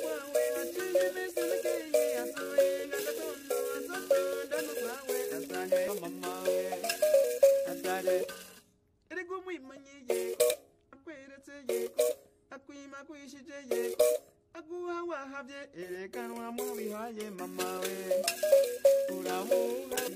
my way. I never with I my my I mama way. Put a woo,